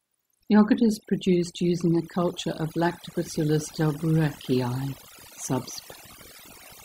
Yogurt is produced using a culture of "Lactobacillus delbrueckii" subsp.